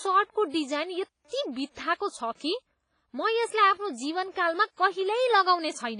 सर्टको डिजाइन यति बित्थाको छ कि म यसलाई आफ्नो जीवनकालमा कहिल्यै लगाउने छैन।